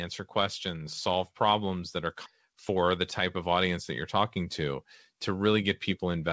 answer questions solve problems that are for the type of audience that you're talking to to really get people